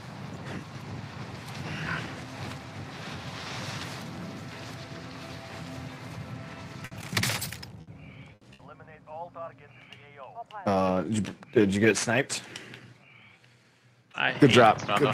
Uh, did you, did you get sniped? I Good drop. Good Bubba.